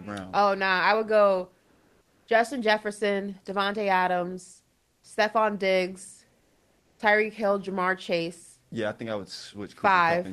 Brown. Oh nah, I would go Justin Jefferson, Davante Adams, Stefon Diggs, Tyreek Hill, Ja'Marr Chase. Yeah, I think I would switch Cooper five. Cup and